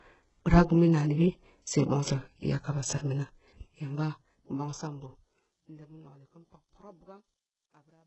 ъira ghimun na ni bi sai bongso iya ka ba sar minam yamba nbongsan boh yand mun logho kin pagna poroh bugham ah ъira